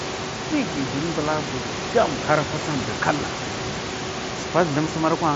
è gi zlinna mbla gudam har a patsa da kal na, pats thums madakwa